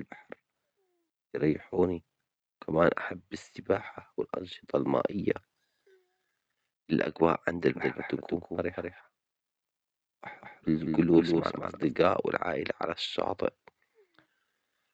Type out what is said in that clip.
البحر يريحوني، كمان أحب السباحة والأنشطة المائية، الأجواء عند البحر تكون مرحة أحب الجلوس مع الأصدجاء والعائلة على الشاطئ،